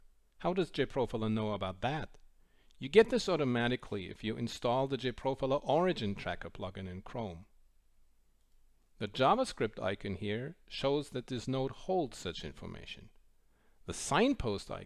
How does JProfiler know about that? You get this automatically if you install the JProfiler Origin Tracker plugin in Chrome. The JavaScript icon here shows that this node holds such information. The signpost